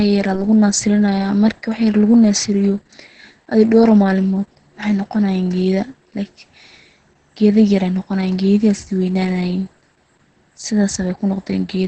yar yar aya lagu naserry, marki wax yar lagunasiriyo, door malimodh waxay nogonayan geeda, like geeda yar yar ayay nogonayan, geedihi aya siweynanayan, sidhas ayayb kunogden geeda